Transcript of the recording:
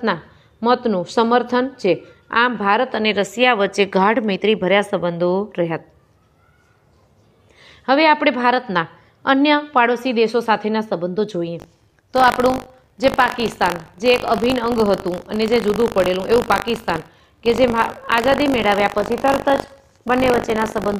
મતનું સમર્થન છે આમ ભારત અને રશિયા વચ્ચે ગાઢ મૈત્રી ભર્યા સંબંધો રહ્યા હવે આપણે ભારતના અન્ય પાડોશી દેશો સાથેના સંબંધો જોઈએ તો આપણું જે પાકિસ્તાન જે એક અભિન્ન અંગ હતું અને જે જુદું પડેલું એવું પાકિસ્તાન કે જે આઝાદી મેળવ્યા પછી તરત જ બંને વચ્ચેના સંબંધો